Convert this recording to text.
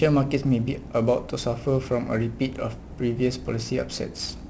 markets may be about to suffer from A repeat of previous policy upsets